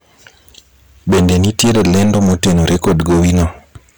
bende nitiere lendo motenore kod gowi no?